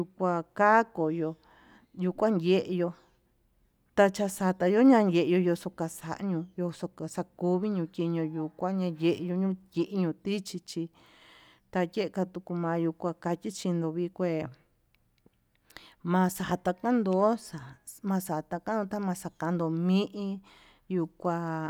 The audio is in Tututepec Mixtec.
kua kako yo'o yuu kuan yeyó tacha xatayu yanyeyu yoxokaxañio yoxo xakuviyo xakeño yuu kua ñayeyu yee nuu tichí, tayeka kutu mayo kuaxakate chin ndo'ó vikue maxata kando xata maxakanta maxakando mi'i yuu kua